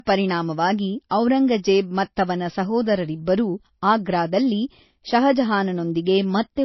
ಪರಿಣಾಮವಾಗಿ ಔರಂಗಜೇಬ್ ಮತ್ತವನ ಸಹೋದರರಿಬ್ಬರೂ ಆಗ್ರಾದಲ್ಲಿ ಷಹಜಹಾನನೊಂದಿಗೆ ಮತ್ತೆ